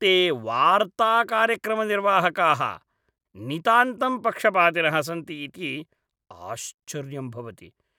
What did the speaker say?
ते वार्ताकार्यक्रमनिर्वाहकाः नितान्तं पक्षपातिनः सन्ति इति आश्चर्यं भवति,